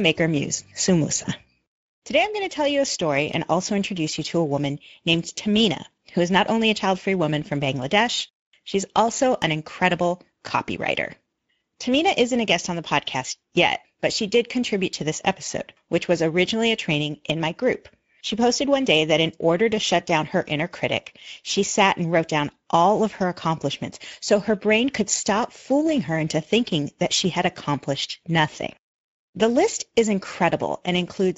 Maker Muse, Sumusa. Today I'm going to tell you a story and also introduce you to a woman named Tahmina, who is not only a child free woman from Bangladesh, she's also an incredible copywriter. Tahmina isn't a guest on the podcast yet, but she did contribute to this episode, which was originally a training in my group. She posted one day that in order to shut down her inner critic, she sat and wrote down all of her accomplishments so her brain could stop fooling her into thinking that she had accomplished nothing. The list is incredible and includes